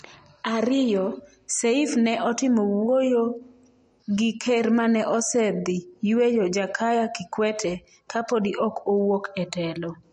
Ariyo, Seif ne otimo wuoyo gi ker mane osedhi yueyo Jakaya Kikwete kapodi ok owuok e telo.